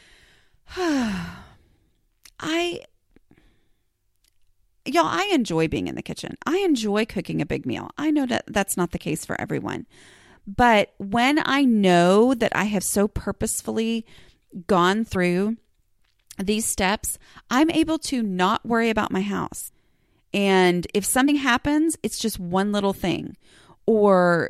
I y'all, I enjoy being in the kitchen. I enjoy cooking a big meal. I know that that's not the case for everyone. But when I know that I have so purposefully gone through these steps, I'm able to not worry about my house. And if something happens, it's just one little thing. Or,